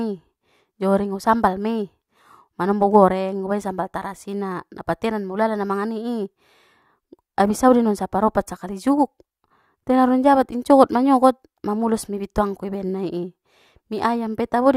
joring usambal mei, manombo u goreng ubaen sambal tarasina na patenan mei ulala na mangani i, abis au de non saparopat sakali juguk!, te baron jabat incogot manyogot mamulos mei bintuangku i baennai i, mi ayam pe tabo dei